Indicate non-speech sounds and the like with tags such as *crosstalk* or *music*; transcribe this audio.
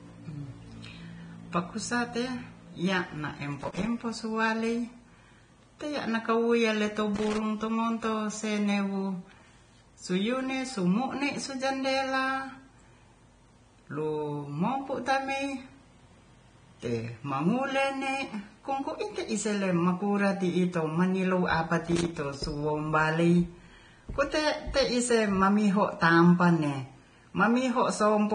*noise* pakusatey ya'na empo-empo suwalei teya'nakawuyale toburung tongontos senewu suyune sumukne sujendela lumo'pu tamei te'mangulene kong ko inte iselem makura ti'i tou mangula apa ti'i suwumombalei *noise* kote te'ise mamiho tampan ne mamiho